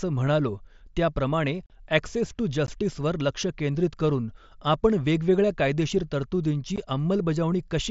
म्हणालो त्या प्रमाणेॲक्सेस टू जस्टीसवर लक्ष केंद्रीत करून आपण वेगवेगळ्या कायदेशीर तरतुदींची अंमलबजावणी कशी